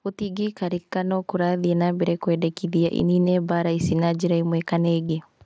Gũtingĩikarĩka no kũrathiĩ na mbere kwendekithia ĩnine mbara ici na njĩra ĩmwe kana ĩngĩ